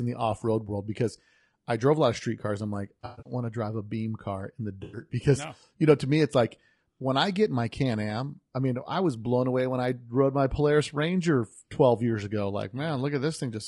in the off road world because I drove a lot of street cars. I'm like, I don't want to drive a beam car in the dirt because no. you know, to me, it's like when I get my Can Am, I mean, I was blown away when I rode my Polaris Ranger 12 years ago. Like, man, look at this thing just